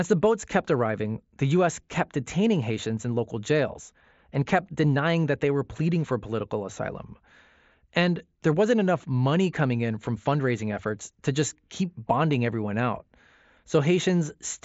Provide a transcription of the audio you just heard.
as the boats kept arriving, the U.S. kept detaining Haitians in local jails and kept denying that they were pleading for political asylum. And there wasn't enough money coming in from fundraising efforts to just keep bonding everyone out. So Haitians stayed